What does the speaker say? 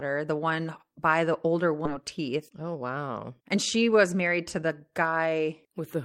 daughter. The one by the older woman no teeth. Oh, wow. And she was married to the guy. With the